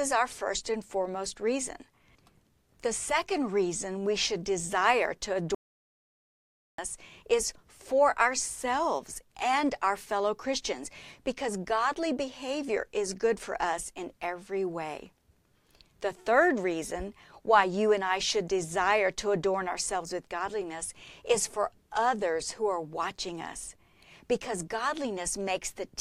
is our first and foremost reason. The second reason we should desire to adorn godliness is for ourselves and our fellow Christians because godly behavior is good for us in every way. The third reason why you and I should desire to adorn ourselves with godliness is for others who are watching us. Because godliness makes the